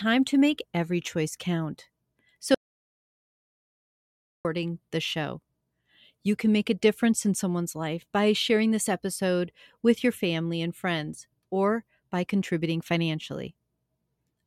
time to make every choice count. So supporting the show. You can make a difference in someone's life by sharing this episode with your family and friends, or by contributing financially.